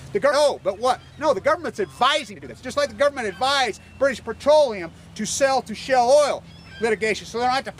The government no, but what? No, the government's advising to do this. Just like the government advised British Petroleum to sell to Shell Oil litigation so they don't have to